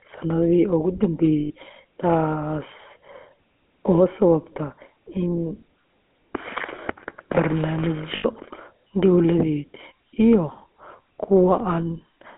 sanadihii ugu dambeeyay, taasoo sabab u ah barnaamijyo dowladeed iyo kuwa aan